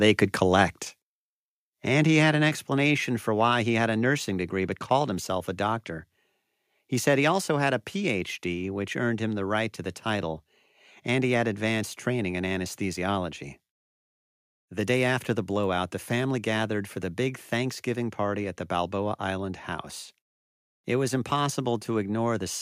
they could collect. And he had an explanation for why he had a nursing degree but called himself a doctor. He said he also had a PhD, which earned him the right to the title, and he had advanced training in anesthesiology. The day after the blowout, the family gathered for the big Thanksgiving party at the Balboa Island house. It was impossible to ignore the